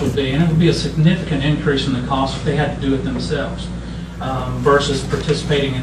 would be, and it would be a significant increase in the cost if they had to do it themselves um, versus participating in